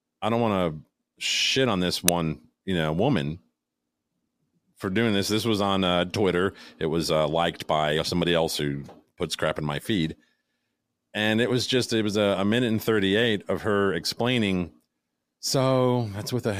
I don't want to shit on this one, you know, woman for doing this. This was on uh, Twitter. It was uh, liked by somebody else who puts crap in my feed, and it was just it was a, a minute and thirty eight of her explaining. So that's with a